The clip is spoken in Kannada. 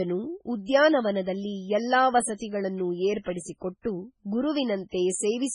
ಉದ್ಯಾನವನದಲ್ಲಿ ಎಲ್ಲಾ ವಸತಿಗಳನ್ನೂ ಏರ್ಪಡಿಸಿ ಕೊಟ್ಟು ಗುರುವಿನಂತೆ